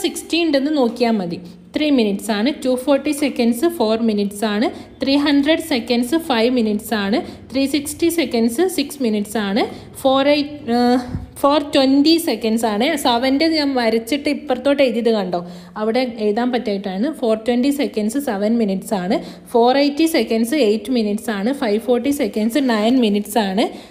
sixty ഉണ്ടെന്ന് നോക്കിയാൽ മതി ത്രീ മിനിറ്റ്സ് ആണ് two forty seconds four minutes ആണ് three hundred seconds five minutes ആണ് three sixty seconds six minutes ആണ് four eight four twenty seconds ആണ് സെവൻ്റെ ഞാൻ വരച്ചിട്ട് ഇപ്പുറത്തോട്ട് എഴുതിയത് കണ്ടോ അവിടെ എഴുതാൻ പറ്റായിട്ടാണ് four twenty seconds seven minutes ആണ് four eighty seconds eight minutes ആണ് five forty seconds nine minutes ആണ്